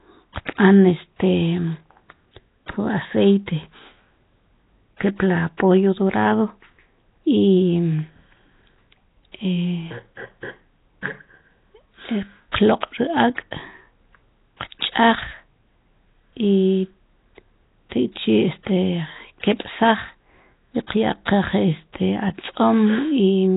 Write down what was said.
qb'an este pwu aceite kepla pollo dorado i qloq' ri ak' qch'aj i tek'chi' este qkeb'saaj qyaqaj este atz'om